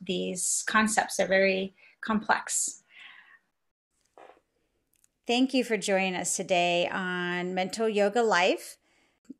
these concepts. They're very complex. Thank you for joining us today on Mental Yoga Life.